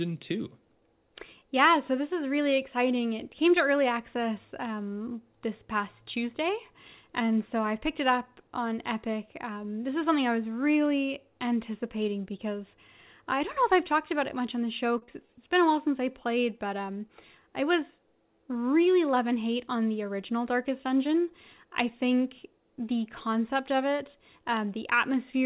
2. Yeah, so this is really exciting. It came to early access um, this past Tuesday. And so I picked it up on Epic. Um, this is something I was really anticipating because I don't know if I've talked about it much on the show because it's, it's been a while since I played, but um, I was really love and hate on the original Darkest Dungeon. I think the concept of it, um, the atmosphere,